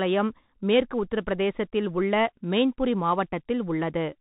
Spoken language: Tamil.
மேற்கு உத்தரப்பிரதேசத்தில் உள்ள மெயின்புரி மாவட்டத்தில் உள்ளது.